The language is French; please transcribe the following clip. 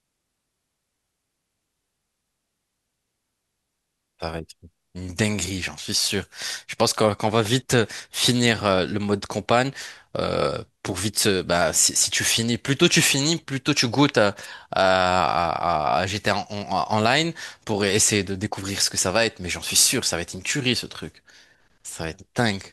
ça va être Une dinguerie, j'en suis sûr. Je pense qu'on qu'on va vite euh, finir euh, le mode campagne euh, pour vite. euh, bah, si, si tu finis, plus tôt tu finis, plus tôt tu goûtes à, à, à, à GTA en, en- en- online pour essayer de découvrir ce que ça va être. Mais j'en suis sûr, ça va être une tuerie ce truc. Ça va être dingue.